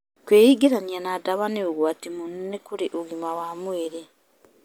Kwĩingĩrania na ndawa nĩ ũgwati mũnene kũrĩ ũgima wa mwĩrĩ.